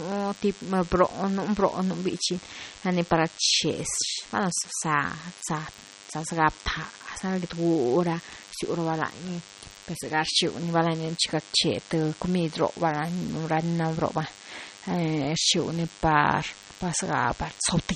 tipo, nuni broni, nuni bichy ni, ra ni par gackche valna za bza-bzá, zega btáh, ra getgúh ra rsiu ra’va lañgy, per zega rxiu ni valna chi gackche th comid roh, val narninu ni na bróh va rxiu ni par zega, zob th